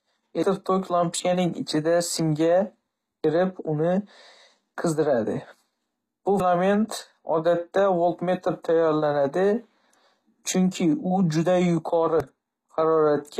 Elektr tok lampochkaning ichidagi simga kirib, uni qizdiradi. Bu filament odatda voltmetr tayyorlanadi, chunki u juda yuqori haroratga